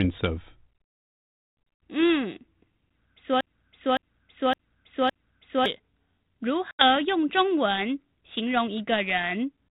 of。嗯，所是如何用中文形容一个人。